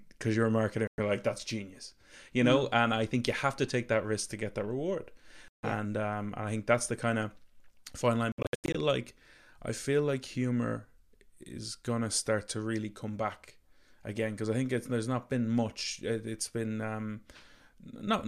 because you're a marketer you're like that's genius, you know. Mm-hmm. And I think you have to take that risk to get that reward, yeah. and um, I think that's the kind of fine line. But I feel like I feel like humor is gonna start to really come back again because I think it's there's not been much. It, has been um, not